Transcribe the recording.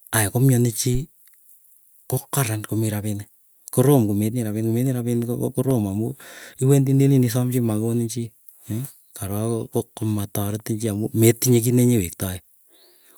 aya komyani chii ko karan komii rapinik, korom kometinye rapinik, metinye rapinik ko korom amu iwendi neleen isom chii komakonin chii, mmh, korok ko komataretin chii amu metinyei kit nenyewektae,